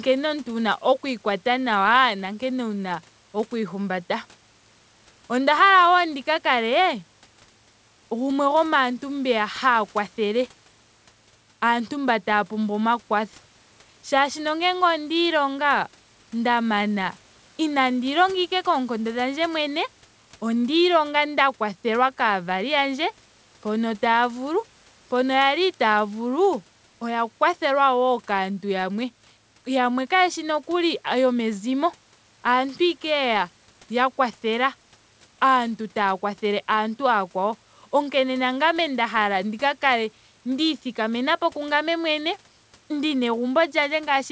nankene omuntu wuna oku ikwata nawa. nankene wuna oku ihumbata. Onda hala wo ndika kale gumwe gomaantu mbeya haya kwathele aantu mba taya pumbwa omakwatho. Molwaashoka ngele onda ilonga. nda mana. inandi ilonga ashike koonkondo dhandje mwene. onda ilonga nda kwathelwa kaavali yandje mpono taya vulu. mpono yali itaaya vulu oya kwathelwa wo kaantu yamwe. Yamwe kayshi nokuli yomezimo. aantu ashike yeya ya kwathela. Aantu taya kwathele aantu ooyakwawo. Onkene nangame nda hala ndi ka kale nda ithikamenapo kungame mwene. ndina egumbo lyandje ngaashi